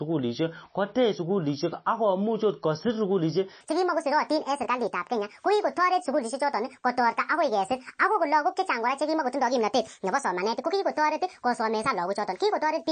sukulishek kotech sukulishek akumuch akot kosir sukulishek chekimikoserotin eng' setikalitab Kenya ko kikotoret sukulishechoton kotorta akesir ako ko lakok chechang' kora chekimikotindoi kimnatet nebo somanet ko kikotoret kosomeshan lakochoto kikotoret